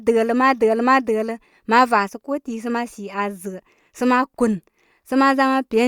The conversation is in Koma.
dələ, man dələ mandələ, ma vasə koooti sə ma si aa zəə. sə ma kun. Sə ma za ma pe